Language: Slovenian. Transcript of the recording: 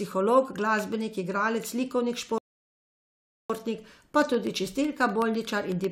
psiholog, glasbenik, igralec, likovnik, športnik, pa tudi čistilka, bolničar in